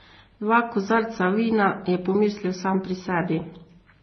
Dva kozarca vina, je pomislil sam pri sebi.